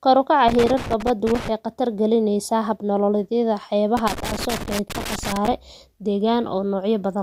Kor u kaca heerarka baddu waxay khatar gelinaysaa hab-nololeedyada xeebaha, taasoo keenta khasaare deegaan oo noocyo badan